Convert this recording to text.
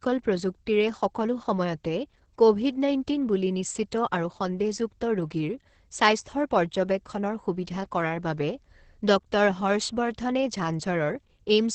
কল প্ৰযুক্তিৰে সকলো সময়তে ক'ভিড নাইণ্টিন বুলি নিশ্চিত আৰু সন্দেহযুক্ত ৰোগীৰ স্বাস্থ্যৰ পৰ্যবেক্ষণৰ সুবিধা কৰাৰ বাবে ডক্টৰ হৰ্ষৱৰ্দ্ধনে ঝাঁঝৰৰ